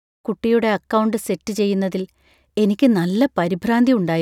എന്‍റെ കുട്ടിയുടെ account set ചെയ്യുന്നതിൽ എനിക്ക് നല്ല പരിഭ്രാന്തി